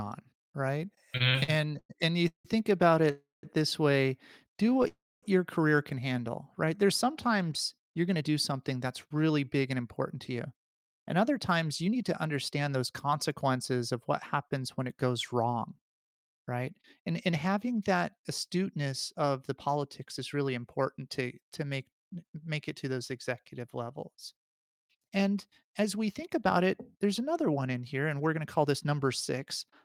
on right mm-hmm. and and you think about it this way do what your career can handle right there's sometimes you're going to do something that's really big and important to you and other times you need to understand those consequences of what happens when it goes wrong right and and having that astuteness of the politics is really important to to make make it to those executive levels and as we think about it, there's another one in here, and we're going to call this number six